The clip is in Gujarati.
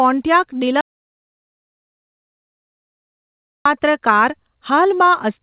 પોન્ટીયાક ડિલક્ષ, માત્ર કાર હાલમાં